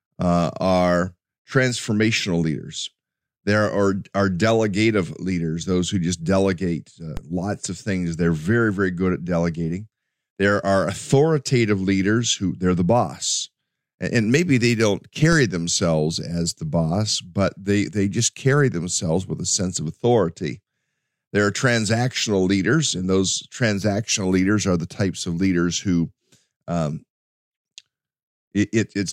uh, are transformational leaders. There are, are delegative leaders, those who just delegate uh, lots of things. They're very, very good at delegating. There are authoritative leaders who they're the boss. And maybe they don't carry themselves as the boss, but they, they just carry themselves with a sense of authority there are transactional leaders, and those transactional leaders are the types of leaders who um, it, it, it's